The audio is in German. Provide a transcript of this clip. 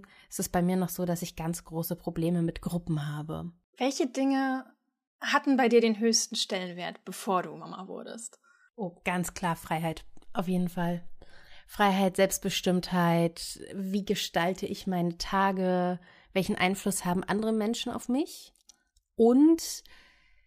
ist es bei mir noch so, dass ich ganz große Probleme mit Gruppen habe. Welche Dinge hatten bei dir den höchsten Stellenwert, bevor du Mama wurdest? Oh, ganz klar Freiheit. Auf jeden Fall. Freiheit, Selbstbestimmtheit, wie gestalte ich meine Tage, welchen Einfluss haben andere Menschen auf mich und